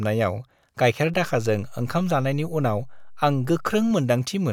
जोबनायाव गाइखेर-दाखाजों ओंखाम जानायनि उनाव आं गोख्रों मोन्दांथि